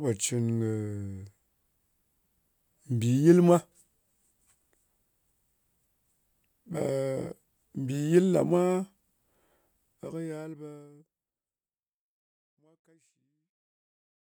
pa cin kɨ bi yil mwa. Ba-a bi yil ɗaa mwa ɓa kɨ yal ɓa mwa kashi